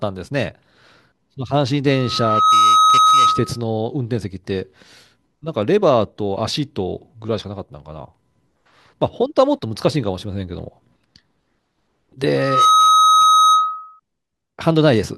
たんですね。その阪神電車っていう、こっちの私鉄の運転席って、なんかレバーと足とぐらいしかなかったのかな。まあ、本当はもっと難しいかもしれませんけども。で、ハンドルないです。